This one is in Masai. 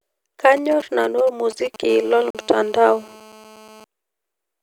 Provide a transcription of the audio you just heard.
kanyor nanu ormuziki lomtandao